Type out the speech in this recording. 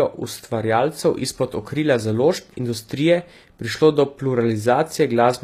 ustvarjalcev izpod okrilja založb, industrije, prišlo do pluralizacije